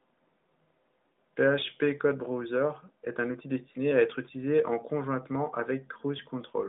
PHP_CodeBrowser est un outil destiné, à être utilisé en conjointement avec CruiseControl